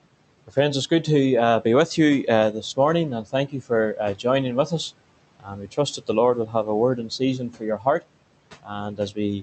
My friends, it's good to uh, be with you uh, this morning and thank you for uh, joining with us. And we trust that the Lord will have a word in season for your heart. And as we